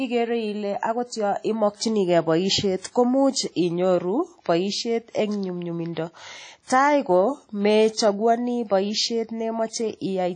igere ile akot yo imokchinigei boishet komuch inyoru boishet eng' nyumyumindo tai komechaguoni boishet nemochei iyat